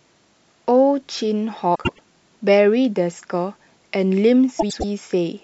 Ow Chin Hock Barry Desker and Lim Swee Say